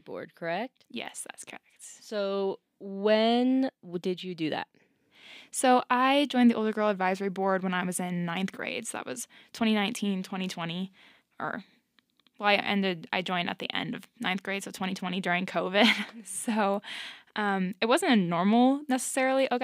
Board, correct? Yes, that's correct. So when did you do that? So I joined the Older Girl Advisory Board when I was in ninth grade. So that was 2019, 2020, or well, I ended, I joined at the end of ninth grade, so 2020 during COVID. so um, it wasn't a normal necessarily OGAB